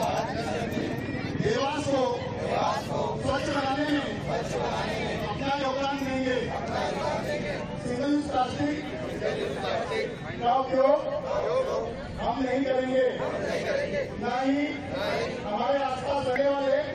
देवास को स्वच्छ बनाने में अपना योगदान देंगे सिंगल यूज प्लास्टिक का उपयोग हम नहीं करेंगे ना ही हमारे आसपास रहने वाले